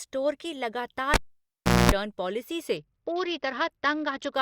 store की लगातार return policy से पूरी तरह तंग आ चुका